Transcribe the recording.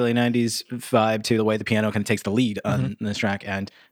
early 90s vibe to the way the piano kind of takes the lead on mm-hmm. this track and